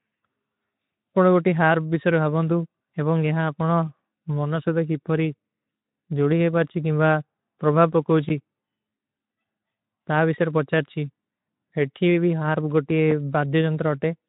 କୁଣ ଗୋଟୀ ହାର୍ଵ ବିଶର ହାବଂଦୁ ଏବଂଗ ଯହାଁ ଅପନା ମନନ ସୋଧା କିପରୀ ଜୋଡୀ ହୈ ପାଡଚୀ କିମ୍ବା ପ୍ରଭାପ ପକଵଚୀ। ତହାଂ ବିଶର ପଚ୍ଚାରଚୀ। ଇତ୍ଥୀ ଭୀ ହାର୍ଵ ଗୋଟୀ ବାଦ୍ଡ୍ଯୋ ଜଂଟ୍ର ଆଟେ।